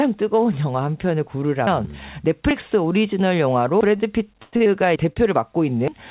뜨거운 영화 한 편을 고르라면 음. 넷플릭스 오리지널 영화로 브래드 피트가 대표를 맡고 있는